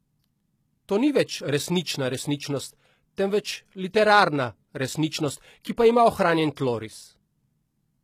To ni več resnična resničnost, temveč literarna resničnost, ki pa ima ohranjen tloris.